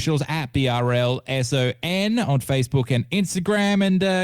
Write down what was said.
at BRLSON on Facebook and Instagram and uh,